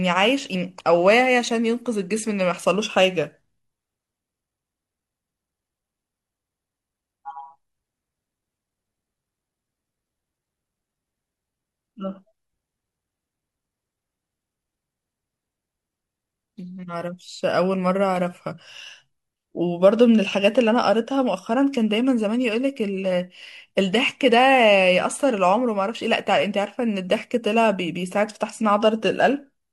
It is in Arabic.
عايش يعني او واعي عشان ينقذ الجسم ان ما يحصلوش حاجة آه. ما اعرفش اول مرة اعرفها وبرضه من الحاجات اللي انا قريتها مؤخرا كان دايما زمان يقولك ال... الضحك ده يأثر العمر وما اعرفش ايه لا تع... انت عارفة ان الضحك طلع بي... بيساعد في تحسين عضلة القلب